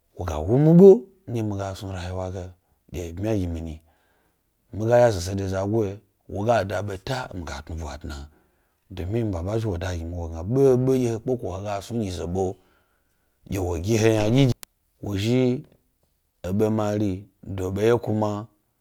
Wo ga wu mi ɓe shna mi ga snu rayiwa gib mya ge yna. Domi nmama zhi wo da gi mi wo gna ɓeɓe ɗye he pke ko he ga snu enyize be, wo gi he ynaɗyiɗyi woo zhi ebe mari. doɓeye kuma